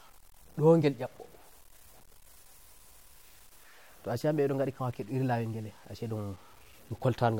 wattandogel nyabboto ashe hambe mbe ndon ngadi ka wakki ndun iri layiyel ngele ahse ndun koltawal